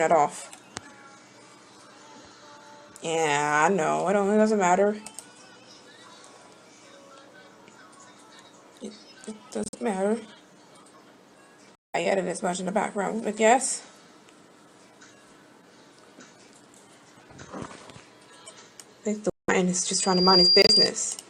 that off. Yeah, I know. I don't. It doesn't matter. It, it doesn't matter. I edit as much in the background, I guess. I think the lion is just trying to mind his business.